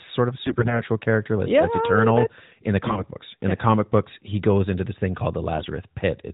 sort of supernatural character that's, yeah, that's eternal in the comic books. In yes. the comic books, he goes into this thing called the Lazarus pit. It's